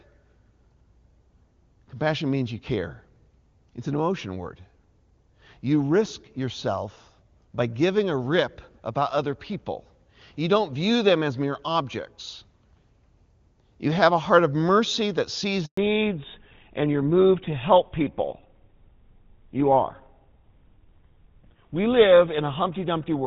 Compassion means you care, it's an emotion word. You risk yourself by giving a rip about other people. You don't view them as mere objects. You have a heart of mercy that sees needs and you're moved to help people. You are. We live in a Humpty Dumpty